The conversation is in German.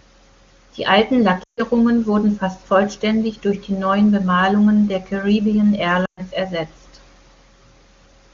Die alten Lackierungen wurden fast vollständig durch die neuen Bemalungen der Caribbean Airlines ersetzt.